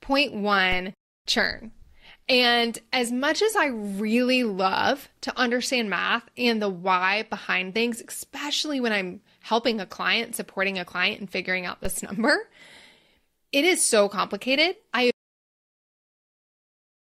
0.1 churn? And as much as I really love to understand math and the why behind things, especially when I'm helping a client, supporting a client, and figuring out this number, it is so complicated. I have All